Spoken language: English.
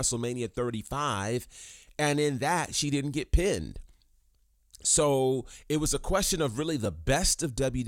WrestleMania 35, and in that, she didn't get pinned. So it was a question of really the best of